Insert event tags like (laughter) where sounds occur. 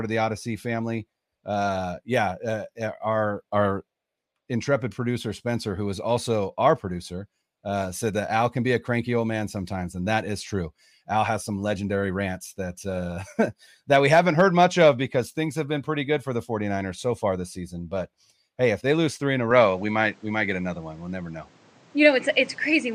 of the Audacy family uh, yeah, uh, uh, our our intrepid producer Spencer, who is also our producer, uh, said that Al can be a cranky old man sometimes, and that is true. Al has some legendary rants that uh, (laughs) that we haven't heard much of because things have been pretty good for the 49ers so far this season. But hey, if they lose three in a row, we might we might get another one. We'll never know you know, it's it's crazy